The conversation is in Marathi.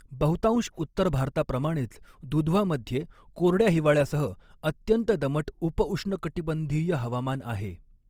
बहुतांश उत्तर भारताप्रमाणेच, दुधवामध्ये कोरड्या हिवाळ्यासह अत्यंत दमट उपउष्णकटिबंधीय हवामान आहे.